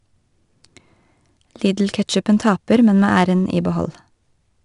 Lidl-ketchupen taper, men med æren i behold.